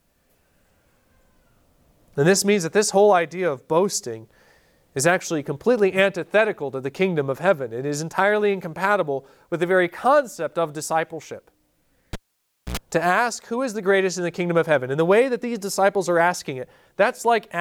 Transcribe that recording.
and this means that this whole idea of boasting is actually completely antithetical to the kingdom of heaven. It is entirely incompatible with the very concept of discipleship. To ask who is the greatest in the kingdom of heaven, and the way that these disciples are asking it, that's like